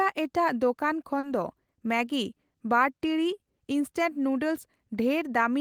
ᱮᱴᱟᱜ ᱫᱚᱠᱟᱱ ᱠᱷᱚᱱᱫᱚ ᱢᱮᱜᱜᱤ ᱵᱟᱨ ᱴᱤᱲᱤᱡ ᱤᱱᱥᱴᱮᱞ ᱱᱩᱰᱞᱮᱥ ᱰᱷᱮᱨ ᱫᱟᱹᱢᱤᱭᱟᱜ